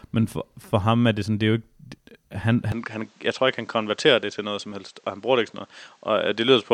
Men for, for ham er det sådan, det er jo ikke han, han, han, jeg tror ikke, han konverterer det til noget som helst, og han bruger det ikke sådan noget. Og øh, det lyder på,